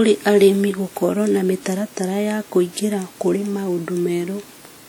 kũrĩ arĩmi gũkorwo na mĩtaratara ya kũingĩra kũrĩ maũndũ merũ.